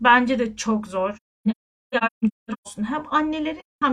bence de çok zor. Hani Allah yardımcıları olsun hem annelerin hem